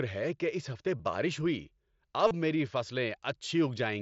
ہے کہ اس ہفتے بارش ہوئی۔ اب میری فصلیں اچھی اگ جائیں